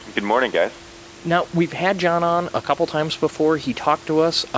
Good morning, guys. Now, we've had John on a couple times before. He talked to us